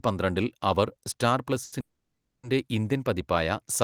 പന്ത്രണ്ടിൽ അവർ സ്റ്റാർ പ്ലസിന്റെ ഇന്ത്യൻ പതിപ്പായ